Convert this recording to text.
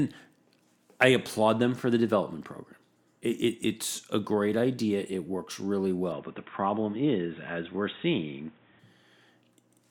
I applaud them for the development program. It, it, it's a great idea. It works really well. But the problem is, as we're seeing,